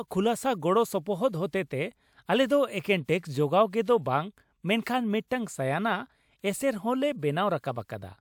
ᱠᱷᱩᱞᱟᱹᱥᱟ ᱜᱚᱲᱚ ᱥᱚᱯᱚᱦᱚᱫ ᱦᱚᱛᱮᱛᱮ, ᱟᱞᱮ ᱫᱚ ᱮᱠᱮᱱ ᱴᱮᱹᱠᱥ ᱡᱚᱜᱟᱣ ᱜᱮ ᱫᱚ ᱵᱟᱝ ᱢᱮᱱᱠᱷᱟᱱ ᱢᱤᱫᱴᱟᱝ ᱥᱟᱭᱟᱱᱟᱜ ᱮᱥᱮᱨ ᱦᱚᱸ ᱞᱮ ᱵᱮᱱᱟᱣ ᱨᱟᱠᱟᱵ ᱟᱠᱟᱫᱟ !